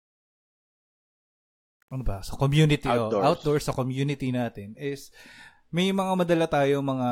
ano ba sa community outdoors, oh, outdoors sa community natin is may mga madala tayo mga